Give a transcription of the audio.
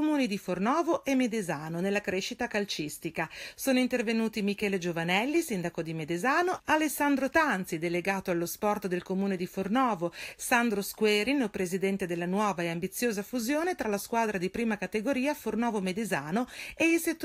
comuni di Fornovo e Medesano nella crescita calcistica. Sono intervenuti Michele Giovanelli, sindaco di Medesano, Alessandro Tanzi, delegato allo sport del comune di Fornovo, Sandro Squerin, presidente della nuova e ambiziosa fusione tra la squadra di prima categoria Fornovo Castelnuovo Medesano e il settore